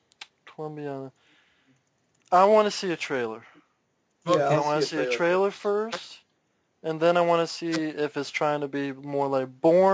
Colombiana. I want to see a trailer. Okay. Yeah, I want to see, a, trailer. a trailer first, and then I want to see if it's trying to be more like Bourne